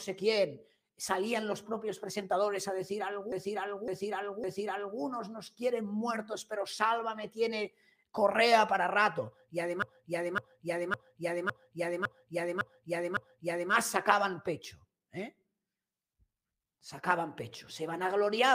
sé quién. Salían los propios presentadores a decir, algunos nos quieren muertos, pero Sálvame tiene correa para rato. Y además sacaban pecho. ¿eh? Sacaban pecho, se vanagloriaban